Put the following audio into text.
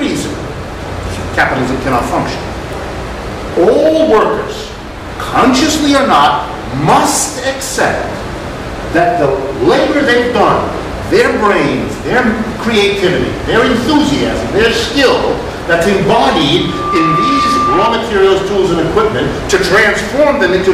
reason, capitalism cannot function. All workers, consciously or not, must accept that the labor they've done, their brains, their creativity, their enthusiasm, their skill, that's embodied in these raw materials, tools, and equipment to transform them into